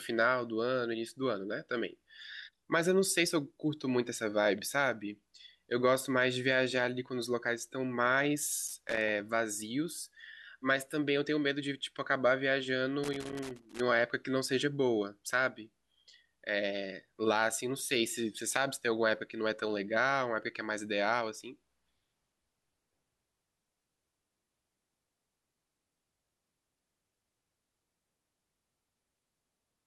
final do ano, início do ano, né, também. Mas eu não sei se eu curto muito essa vibe, sabe? Eu gosto mais de viajar ali quando os locais estão mais é, vazios, mas também eu tenho medo de, tipo, acabar viajando em, um, em uma época que não seja boa, sabe? é, lá, assim, não sei se você sabe se tem alguma época que não é tão legal, uma época que é mais ideal, assim.